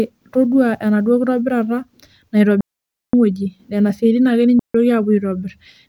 todua enaduo kitobira naitobira woji, siatin ake eitoki ninje apuo aitobir.